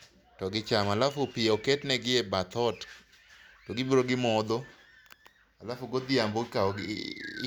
to gichamo alafu pi oket negi e bath ot to gibiro gimodho, alafu godhiambo to ikawogi